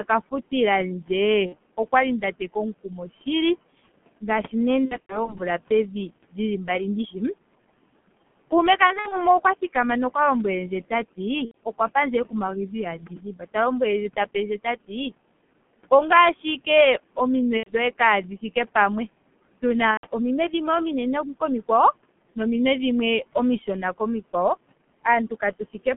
taka futilandje? Okwali nda teka omukumo shili. Ngaashi nee nda kala oomvula pevi dhili mbali ndishi. kuume kandje gumwe okwa thikama eta lombwelendje tati. okwa pandje ekumagidho ihaandi li dhimbwa. ta lombwele ta pendje tati ongaashi ashike ominwe dhoye dhaaha thike pamwe. tuna ominwe dhimwe ominene kudhikwawo nominwe dhimwe omishona kudhikwawo. aantu katu thike